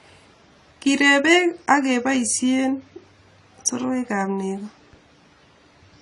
kireben ak keboisie soroekab nego